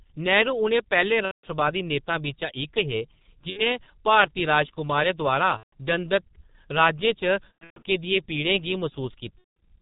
नेहरू उ'नें पैह्‌‌‌ले राश्ट्रवादी नेताएं बिच्चा इक हे जि'नें भारती राजकुमारें द्वारा दंडत राज्यें च लोकें दियें पीड़े गी मसूस कीता।